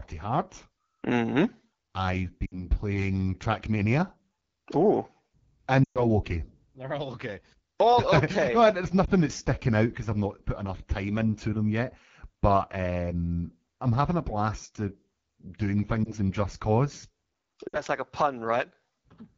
Hard. Mm-hmm. I've been playing Trackmania. Oh. And all okay. They're all okay. All okay. no, there's nothing that's sticking out because I've not put enough time into them yet. But um, I'm having a blast doing things in Just Cause. That's like a pun, right?